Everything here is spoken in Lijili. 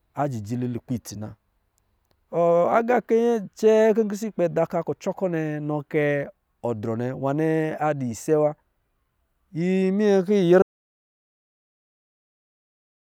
a jijili lukpɛ itsi na, ɔ agakɛ nkcɛɛ kɔ̄ pisɛ ikpɛ da oka kuco kɔ̄ nnɛ nɔ kɛ odrɔ nnɛ nwa nnɛ adɔ̄ isɛ wa yi mimyɛ kɔ̄ yi nyɛ